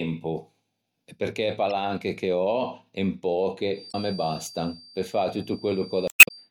tempo perché e palanche che ò en poche me bastan pe fâ tutto quello ch'ò da